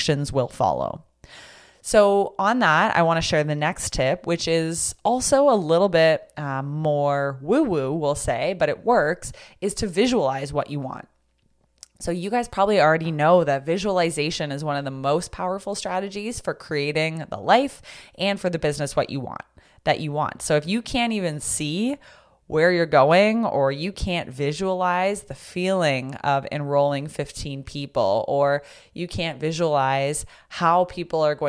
actions will follow. So, on that, I want to share the next tip, which is also a little bit um, more woo woo, we'll say, but it works, is to visualize what you want. So, you guys probably already know that visualization is one of the most powerful strategies for creating the life and for the business what you want that you want. So, if you can't even see where you're going or you can't visualize the feeling of enrolling 15 people or you can't visualize how people are going